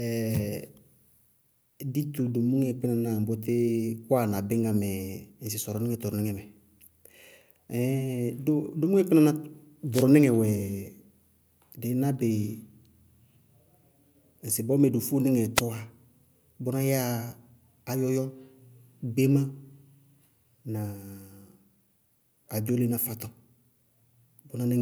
dito domúŋɛ kpɩnaná ambʋtɛ wáana bíŋá mɛ ŋsɩ sɔrɔníŋɛ tʋrʋ níŋɛ mɛ? Ɛɛin domúŋɛ kpɩnaná bʋrʋnɩŋɛɛ wɛ dɩí ná bɩ ŋsɩbɔɔ mɛɛ dofóníŋɛɛ tɔwá, bʋná yáa áyɔyɔ, gbémá, na adzólenáá fátɔ, bʋná níŋɛ